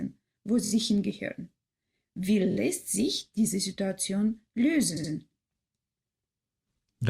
wo sie hingehören. Wie lässt sich diese Situation lösen? Wenn